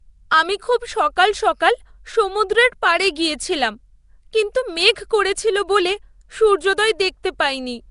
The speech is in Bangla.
আমি খুব সকাল সকাল সমুদ্রের পাড়ে গিয়েছিলাম, কিন্তু মেঘ করেছিল বলে সূর্যোদয় দেখতে পাইনি।